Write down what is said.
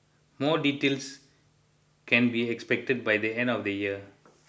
more details can be expected by the end of the year